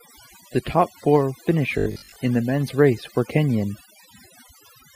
The top four finishers in the men's race were Kenyan.